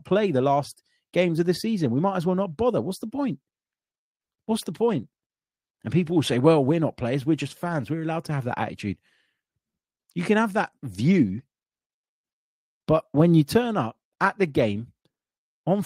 play the last games of the season. We might as well not bother. What's the point? What's the point? And people will say, well, we're not players, we're just fans. We're allowed to have that attitude. You can have that view, but when you turn up at the game on